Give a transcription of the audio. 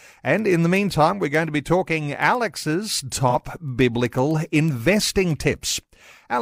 And in the meantime, we're going to be talking Alex's top biblical investing tips.